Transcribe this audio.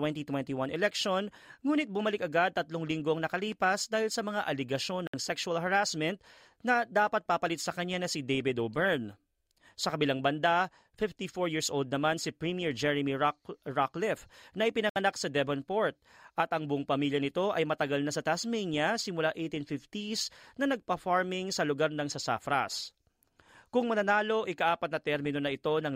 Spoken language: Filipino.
2021 election, ngunit bumalik agad tatlong linggo ang nakalipas dahil sa mga aligasyon ng sexual harassment na dapat papalit sa kanya na si David O'Byrne. Sa kabilang banda, 54 years old naman si Premier Jeremy Rock- Rockliff na ipinanganak sa Devonport at ang buong pamilya nito ay matagal na sa Tasmania simula 1850s na nagpa-farming sa lugar ng Sasafras kung mananalo ikaapat na termino na ito ng